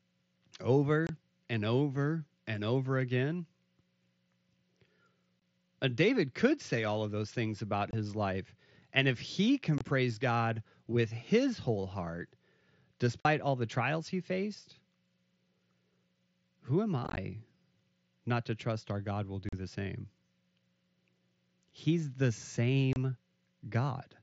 over and over and over again. And David could say all of those things about his life. And if he can praise God with his whole heart, despite all the trials he faced, who am I not to trust our God will do the same? He's the same God.